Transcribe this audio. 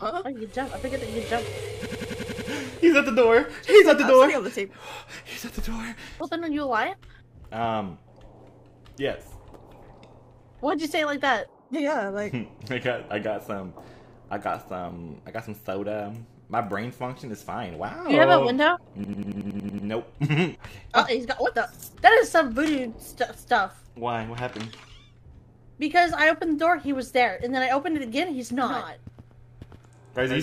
Huh? Oh, you jump. I forget that you jump. He's at the door. He's at the door. On the He's at the door. Well, then are you alive? Um, yes. Why'd you say it like that? Yeah, like. I got, I got some, I got some, I got some soda. My brain function is fine. Wow. Do you have a window? Nope. oh, he's got what the? That is some voodoo st stuff. Why? What happened? Because I opened the door, he was there, and then I opened it again, he's not. Guys, are you still in the same room?